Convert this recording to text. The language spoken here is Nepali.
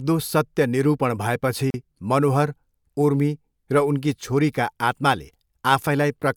सत्य निरुपण भएपछि मनोहर, उर्मी र उनकी छोरीका आत्माले आफैलाई